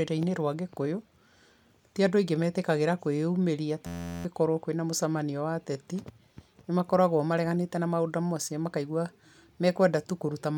rũrĩrĩinĩ rwa gĩkũyũ tĩ andũ aingĩ matĩkagĩra kũĩyumĩria kũngĩkorwo kwĩna mũcemanio wa ateti makoragwo mareganĩte na maũndũ macio makigua mekwenda tu